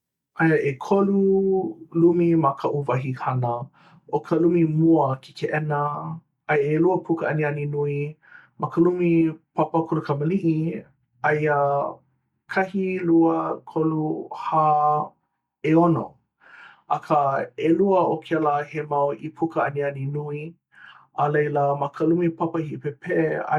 aia ʻekolu lumi ma kaʻu wahi hana. ʻo ka lumi mua ke keʻena, aia ʻelua puka aniani nui. ma ka lumi papa kula kamaliʻi aia kahi, lua, kolu, hā ʻeono. akā, ʻelua o kēlā he mau ʻīpuka aniani nui a laila ma ka lumi papa hiʻipēpē